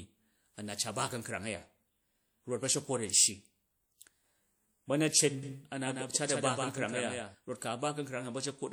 a na cat ba ka̱nkrang a̱ ya rot ba̱shekkwot a̱n shyi. Ba̱nyatren a̱ na cat a̱ ba u̱ ka̱nkrang a̱ya rot ku a̱ ba ka̱nkrang a̱ya ba̱shekkwot